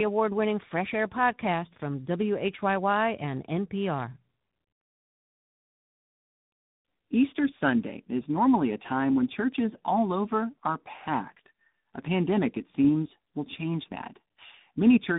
Award winning Fresh Air podcast from WHYY and NPR. Easter Sunday is normally a time when churches all over are packed. A pandemic, it seems, will change that. Many churches